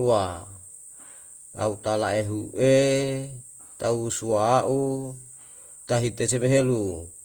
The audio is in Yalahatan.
rua, tau talla ehu e, tau suwa'u, tatihite sebehelu,